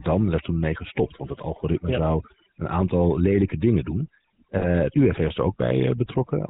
en daar is toen mee gestopt, want het algoritme zou een aantal lelijke dingen doen. Eh, het UWV is er ook bij eh, betrokken